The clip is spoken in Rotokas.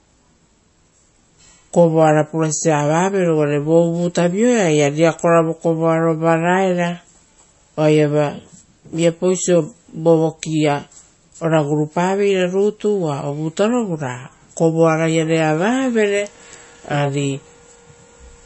kovoara purasia avavere uvare vovutavioia oaia riakora vokovoaro varaera oaiava vovokia viapau oisio ora gurupaveira rutu, uva ovutaro ra kovoara iare avavere. Ari